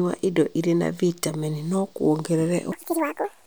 indo irĩ na bitamini no kuongerere ũgitĩri waku.